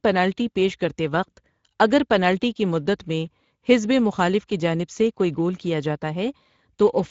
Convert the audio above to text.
penalty پیش کرتے وقت، اگر پنالٹی کی مدت میں حزب مخالف کی جانب سے کوئی گول کیا جاتا ہے تو